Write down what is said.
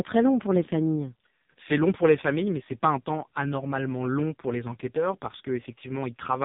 très long pour les familles. C'est long pour les familles, mais c'est pas un temps anormalement long pour les enquêteurs parce qu'effectivement ils travaillent